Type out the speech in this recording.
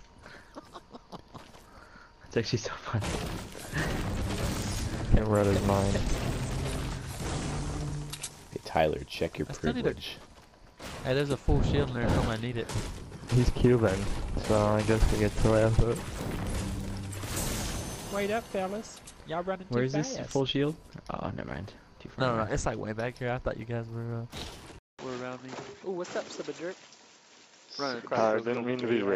That's actually so funny. Can't read his mind. Hey Tyler, check your I privilege. Hey, there's a full shield in there time I need it. He's Cuban, so I guess we get to laugh it. Wait up, fellas. Y'all running too fast. Where is fast. this full shield? Oh, never mind you for No, no, no, it's like way back here. I thought you guys were uh, were around me. Oh, what's up, Sibba Jerk? Running across uh, I didn't mean to be